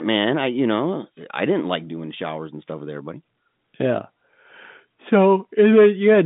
man. I, you know, I didn't like doing showers and stuff with everybody. Yeah. So then, yeah,